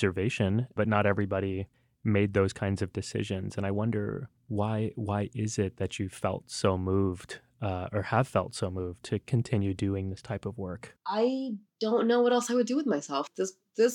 observation, but not everybody made those kinds of decisions. And I wonder why why is it that you felt so moved uh, or have felt so moved to continue doing this type of work? I don't know what else I would do with myself. This this